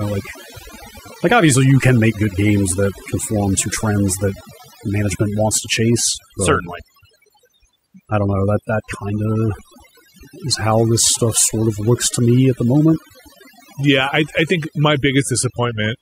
know, like like obviously you can make good games that conform to trends that management wants to chase. Certainly. I don't know that that kind of is how this stuff sort of looks to me at the moment. Yeah, I I think my biggest disappointment,